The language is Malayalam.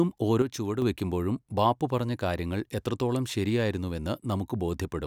ഓരോ ചുവടുവയ്ക്കുമ്പോഴും ബാപ്പു പറഞ്ഞ കാര്യങ്ങൾ എത്രത്തോളം ശരിയായിരുന്നുവെന്ന് നമുക്ക്‌ ബോധ്യപ്പെടും.